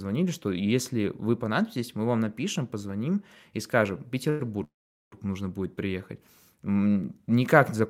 позвонили, что если вы понадобитесь, мы вам напишем, позвоним и скажем, Петербург нужно будет приехать. Никак